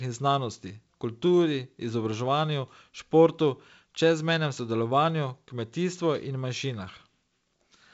in znanosti, kulturi, izobraževanju, športu, čezmejnem sodelovanju, kmetijstvu in manjšinah.